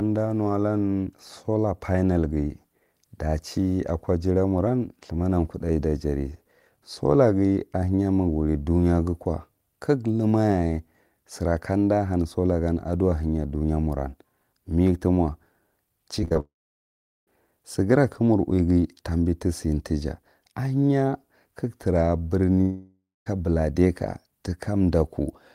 komɗa nuwa lllan sola parmal ghi vachi a ko gira muran thymanan kudda yika gidi sola ghi ahinya magu wuri ɗuya gukow ka ga humayaye sira kanɗa han. Sola gan a ɗuwa hinya ɗuya murran me tumo chigaba sigira kamur uwighi tabi ti sin tija a hinya kaga tra a birne tika buladeka, tika ɗukku